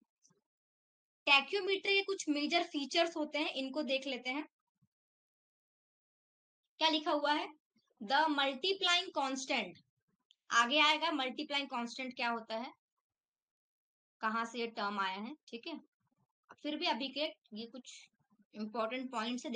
tacheometer के कुछ major features होते हैं इनको देख लेते हैं क्या लिखा हुआ है द मल्टीप्लाइंग कांस्टेंट आगे आएगा मल्टीप्लाइंग कांस्टेंट क्या होता है कहां से ये टर्म आया है ठीक है फिर भी अभी के ये कुछ इंपॉर्टेंट पॉइंट से